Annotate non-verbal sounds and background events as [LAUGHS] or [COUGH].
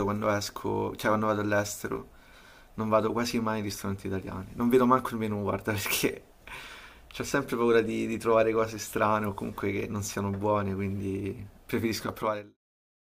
quando esco, cioè quando vado all'estero, non vado quasi mai in ristoranti italiani, non vedo manco il menù, guarda, [LAUGHS] perché ho sempre paura di, di trovare cose strane o comunque che non siano buone, quindi preferisco provare le cose del